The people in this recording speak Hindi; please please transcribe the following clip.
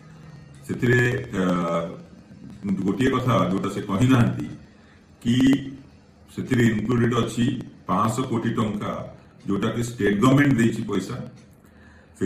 गोटे कथा जो कही ना कि इनक्लूडेड अच्छी पांचश कोटी टाइम जोटा कि स्टेट गवर्नमेंट देखिए पैसा